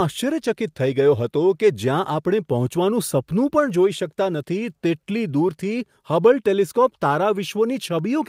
આશ્ચર્યચકિત થઈ ગયો હતો કે જ્યાં આપણે પહોંચવાનું સપનું પણ જોઈ શકતા નથી તેટલી દૂરથી હબલ ટેલિસ્કોપ તારાવિશ્વોની છબીઓ